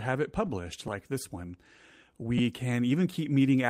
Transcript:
have it published like this one. We can even keep meeting